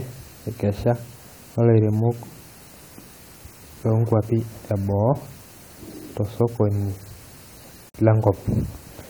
ekesha olairemok lonkuapi eboo tosokoni lenkop,